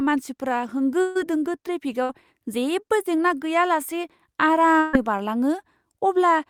मानसिफोरा होंगो दोंगो ट्राफिकआव जेबो जेंना गैयालासे आरामै बारलाङो, अब्ला